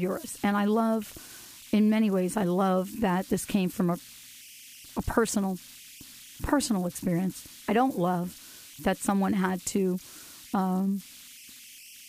yours, and I love, in many ways, I love that this came from a a personal personal experience. I don't love that someone had to um,